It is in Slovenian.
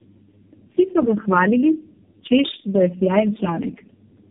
Vsi so ga hvalili, češ da je sijajen članek.